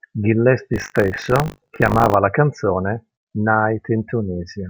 Gillespie stesso chiamava la canzone "Night in Tunisia".